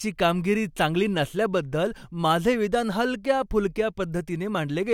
कामगिरी चांगली नसल्याबद्दल माझे विधान हलक्या फुलक्या पद्धतीने मांडले